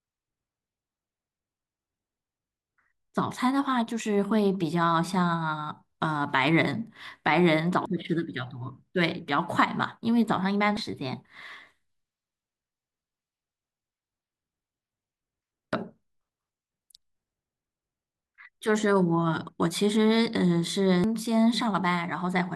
早餐的话，就是会比较像呃白人，白人早会吃的比较多，对，比较快嘛，因为早上一般都时间。有。就是我，我其实呃是先上了班，然后再回